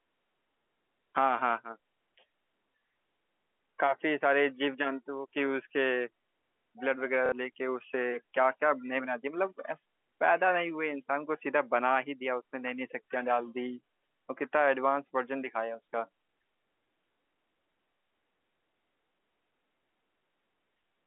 हाँ हाँ हाँ काफी सारे जीव जंतु की उसके ब्लड वगैरह लेके उससे क्या क्या नहीं बना दिया मतलब ऐस- पैदा नहीं हुए इंसान को सीधा बना ही दिया उसने नई नई शक्तियां डाल दी और कितना एडवांस वर्जन दिखाया उसका